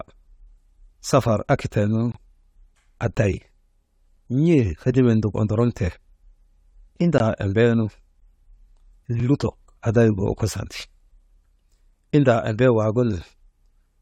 safar akateenu aday, n̰ee hedimee nduk ondoroŋte, indaa embeenu lutok adaygu okosandi, indaa embee waagunun